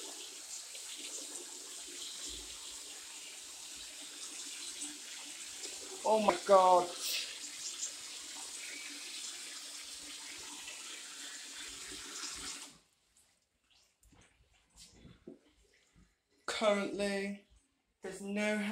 Oh my god. currently there's no